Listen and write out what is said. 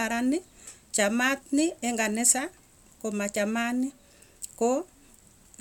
nii, chamat nii en kanisa komachatnii koo